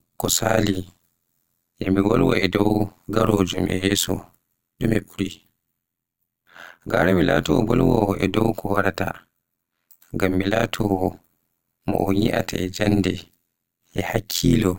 ko sali e mi wolwa e dow garojum e yeso ɗume ɓuri, gara mi laato mbolwowo dow ko waraata, ngam mi laato mo un yi'ata e jannde e hakkilo